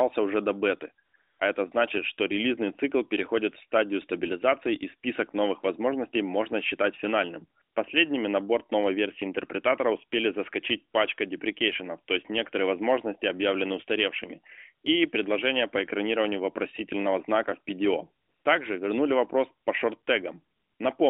уже до беты, а это значит, что релизный цикл переходит в стадию стабилизации и список новых возможностей можно считать финальным. Последними на борт новой версии интерпретатора успели заскочить пачка деприкейшенов, то есть некоторые возможности объявлены устаревшими, и предложение по экранированию вопросительного знака в PDO. Также вернули вопрос по шорт-тегам. Напомню,